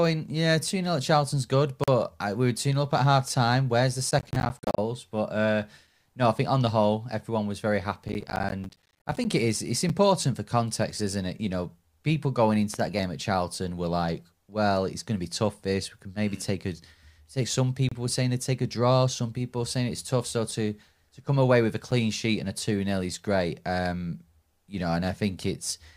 going, yeah, two 0 at Charlton's good, but I, uh, we were two 0 up at half time. Where's the second half goals? But uh, no, I think on the whole, everyone was very happy and I think it is. It's important for context, isn't it? You know, people going into that game at Charlton were like, well, it's going to be tough. This we can maybe mm. take a take. Some people were saying they take a draw. Some people saying it's tough. So to to come away with a clean sheet and a two 0 is great. Um, you know, and I think it's